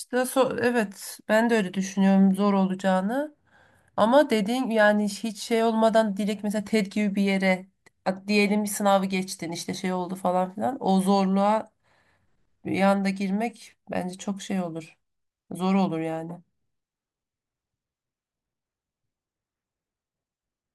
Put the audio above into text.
so- evet ben de öyle düşünüyorum zor olacağını. Ama dediğin yani hiç şey olmadan direkt mesela TED gibi bir yere a- diyelim bir sınavı geçtin işte şey oldu falan filan. O zorluğa bir anda girmek bence çok şey olur. Zor olur yani.